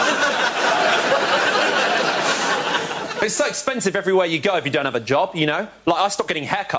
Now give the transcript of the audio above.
it's so expensive everywhere you go if you don't have a job, you know? Like, I stopped getting haircuts